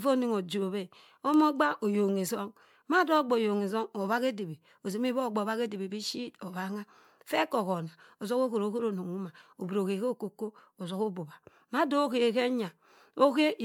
onigho ajobhi e omo ogba, oyonghi itong. mada ogba ayonghi isong abhahi edibhi osimi ibhorr-gba obhabhi edibhi bishit obhangha phe kohona, osoha ohorohoro nung nvomo obra oyiha mo okokong osoha obubha mada okhe henya oghe